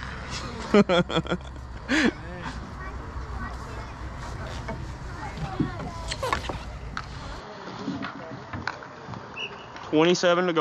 Twenty-seven to